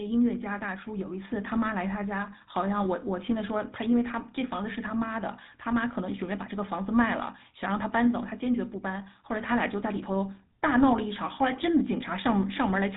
音乐家大叔，有一次他妈来他家，好像我我听他说他，因为他这房子是他妈的，他妈可能准备把这个房子卖了，想让他搬走，他坚决不搬。后来他俩就在里头大闹了一场，后来真的警察上上门来